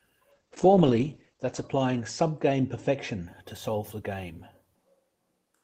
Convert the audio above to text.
Formally, that's applying subgame perfection to solve the game.